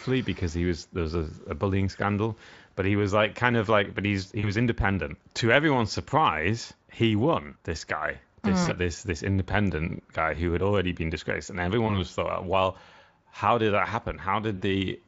because he was there was a, a bullying scandal, but he was like kind of like, but he's he was independent. To everyone's surprise, he won. This guy, this mm. uh, this this independent guy who had already been disgraced, and everyone was thought, well, how did that happen? How did the